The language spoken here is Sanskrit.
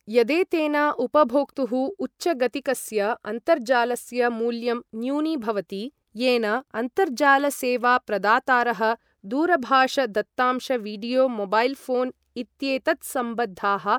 यदेतेन उपभोक्तुः उच्चगतिकस्य अन्तर्जालस्य मूल्यं न्यूनीभवति, येन अन्तर्जाल सेवा प्रदातारः दूरभाष दत्तांश वीडियो मोबैल् ऴोन् इत्येतत्सम्बद्धाः